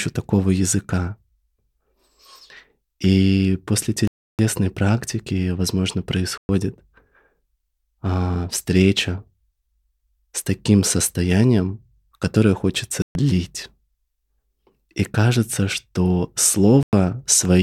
такого языка. И после телесной практики, возможно, происходит а, встреча с таким состоянием, которое хочется длить. И кажется, что слово